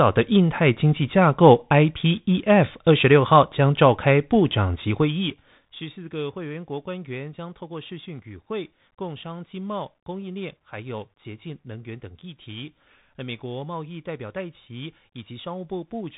导的印太经济架构 （IPEF） 二十六号将召开部长级会议，十四个会员国官员将透过视讯与会，共商经贸、供应链，还有洁净能源等议题。美国贸易代表戴奇以及商务部部